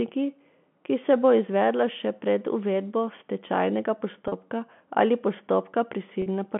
upniki, ki se bo izvedla še pred uvedbo stečajnega postopka ali postopka prisilne